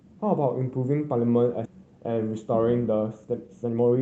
how about improving Parliament as and restoring the